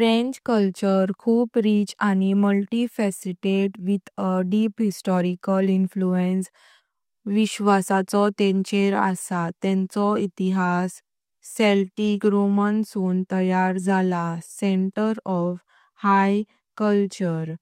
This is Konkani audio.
फ्रेंच संस्कृति खूप रिच आनी बहुपरूपी, with a deep historical influence विश्वाचो तेंचर असा। तेंचो इतिहास सेल्टिक, रोमन सुन तैयार जाला। Centre of 'high culture'